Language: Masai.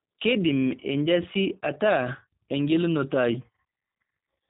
keidim enjazi ataa engelunoto ai